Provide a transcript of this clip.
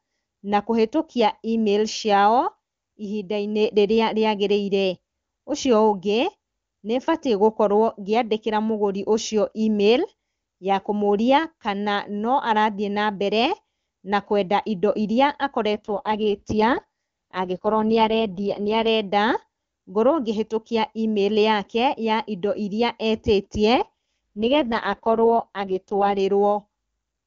na kũhĩtũkia e-mail ciao ihinda-inĩ rĩrĩa rĩagĩrĩire. Ũcio ũngĩ nĩbatiĩ gũkorwo ngĩandĩkĩra mũgũri ũcio e-mail ya kũmũria kana no arathiĩ na mbere na kwenda indo iria akoretwo agĩtia, angĩkorwo nĩarenda ngorwo ngĩghĩtũkia e-mail yake ya indo iria etĩtie, nĩgetha akorwo agĩtwarĩrwo.